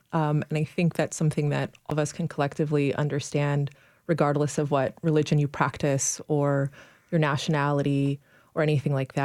Um, and I think that's something that of us can collectively understand, regardless of what religion you practice or your nationality or anything like